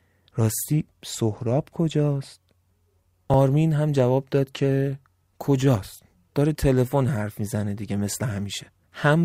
راستی سهراب کجاست؟ آرمین هم جواب داد که کجاست؟ داره تلفن حرف میزنه دیگه مثل همیشه هم